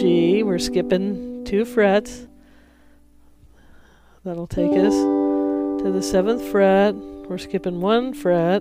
G, we're skipping two frets. That'll take us to the seventh fret. We're skipping one fret.